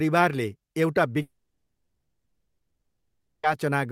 परिवारले एउटा याचना